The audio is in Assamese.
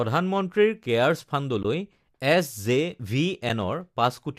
প্ৰধানমন্ত্ৰীৰ কেয়াৰছ ফাণ্ডলৈ এছজেভিএনৰ ৫কোটিৰ